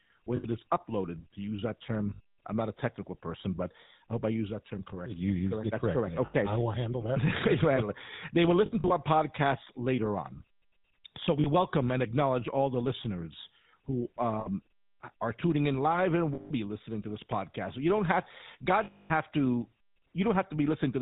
when it is uploaded, to use that term I'm not a technical person, but I hope I use that term correctly. You use correct. it correctly. Okay, I, I will handle that. they will listen to our podcast later on. So we welcome and acknowledge all the listeners who um, are tuning in live and be listening to this podcast. You don't have God have to. You don't have to be listening to